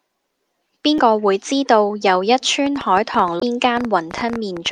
邊個會知道又一村海棠邊間雲吞麵